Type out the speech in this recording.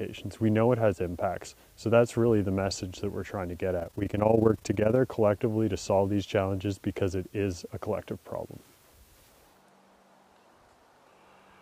implications. We know it has impacts. So that's really the message that we're trying to get at. We can all work together collectively to solve these challenges because it is a collective problem.